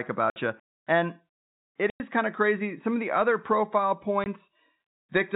about you. And it is kind of crazy. Some of the other profile points victims